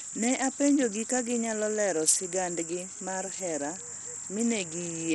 Ne a penjogi ka ginyalo lero sigandgi mar hera mi ne giyie.